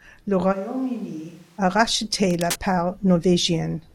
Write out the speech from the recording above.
le Royaume-Uni a racheté la part norvégienne.